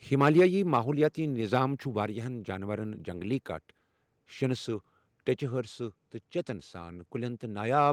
ہِمالیٲیی ماحولِیٲتی نِظام چُھ واریاہن جانوَرن جنٛگلی کَٹھ، شِنَہٕ سٕہہ، ٹیٚچہٕ ہٲرِ سٕہہ، تہٕ چیتن سان، کُلٮ۪ن تہٕ نایاب